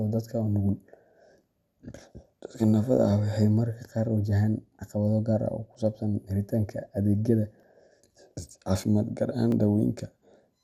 dadka nugul. Dadka naafada ah waxay mararka qaar wajahaan caqabado gaar ah oo ku saabsan helitaanka adeegyada caafimaad, gaar ahaan dawooyinka,